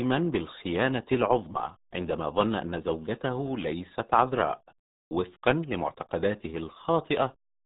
أيمن بالخيانة العظمى عندما ظن أن زوجته ليست عذراء وفقا لمعتقداته الخاطئة